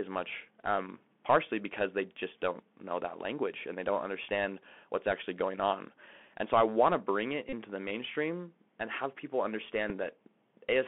as much. Um, partially because they just don't know that language and they don't understand what's actually going on. And so I want to bring it into the mainstream and have people understand that